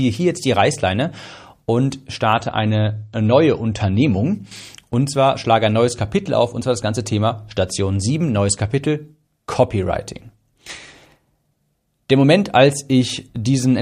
hier jetzt die Reißleine und starte eine neue Unternehmung. Und zwar schlage ein neues Kapitel auf, und zwar das ganze Thema Station 7, neues Kapitel Copywriting. Der Moment, als ich diesen